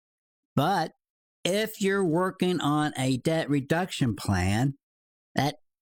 But if you're working on a debt reduction plan, that